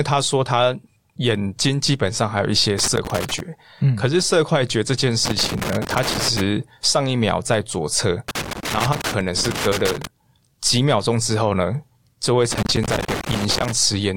他说他。眼睛基本上还有一些色块觉，嗯，可是色块觉这件事情呢，它其实上一秒在左侧，然后它可能是隔了几秒钟之后呢，就会呈现在一个影像迟延